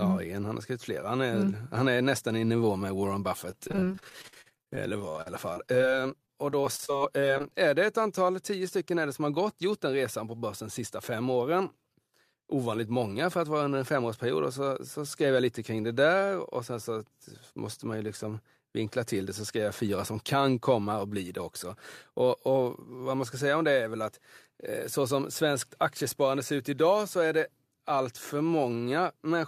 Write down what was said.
mm. en, han har skrivit flera. Han är, mm. han är nästan i nivå med Warren Buffett, eh, mm. eller var i alla fall. Eh, och då så eh, är det ett antal, tio stycken är det som har gått, gjort den resan på börsen de sista fem åren ovanligt många för att vara under en femårsperiod. Och så, så skrev jag lite kring det där och sen så måste man ju liksom vinklar till det så ska jag fyra som kan komma och bli det också. Och, och vad man ska säga om det är väl att eh, så som svenskt aktiesparande ser ut idag så är det allt för många människor